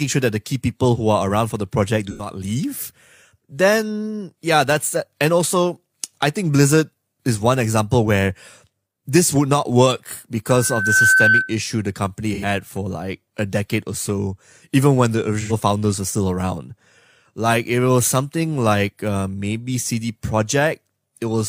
sure that the key people who are around for the project do not leave, then yeah, that's that. And also, I think Blizzard is one example where this would not work because of the systemic issue the company had for like a decade or so, even when the original founders were still around. Like it was something like uh, maybe CD Projekt. It was